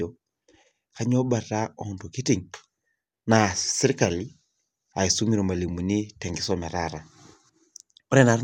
kainyioo Bata ontokitin naas sirkali, aisum olmalimuni tenkisuma etaata. lre naa